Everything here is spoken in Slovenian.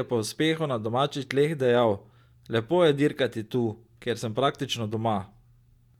po uspehu na domačih tleh dejal: "Lepo je dirkati tu, kjer sem praktično doma.